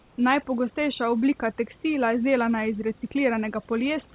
Najpogostejša oblika tekstila, izdelana iz recikliranega poliestra,